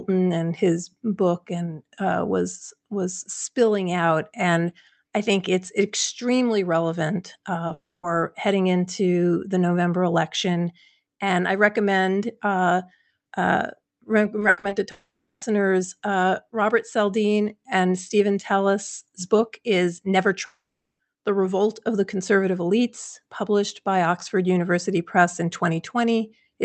Bolton and his book and uh, was was spilling out, and I think it's extremely relevant uh, for heading into the November election. And I recommend uh, uh, re- recommend it to listeners. Uh, Robert Saldin and Steven Teles' book is Never Trump: The Revolt of the Conservative Elites, published by Oxford University Press in 2020.